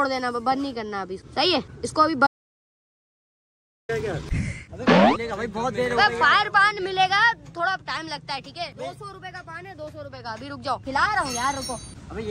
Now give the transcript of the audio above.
देना बंद नहीं करना अभी सही है इसको अभी क्या भाई बहुत देर फायर पान मिलेगा थोड़ा टाइम लगता है ठीक है दो सौ रूपए का पान है दो सौ रूपए का अभी रुक जाओ खिला रहा हूँ यार रुको अबे ये